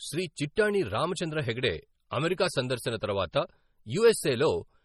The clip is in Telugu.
శ్రీ చిట్టాణి రామచంద్ర హెగ్డే అమెరికా సందర్శన తర్వాత యూ ఎస్ ఏ లో